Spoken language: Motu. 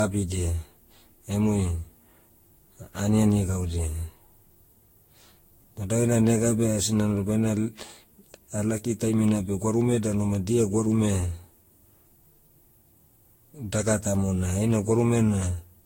abidia, emui, aniani gaudia. Toh dau ena nega beh asi nalalo bainal- ah lucky taimina beh gwarume danu ma dia gwarume, daga tamona heina gwarume na